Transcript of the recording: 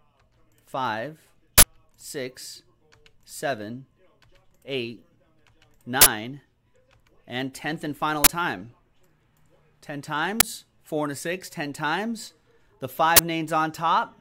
five, six seven, eight, nine, and tenth and final time. Ten times, four and a six, ten times. The five names on top.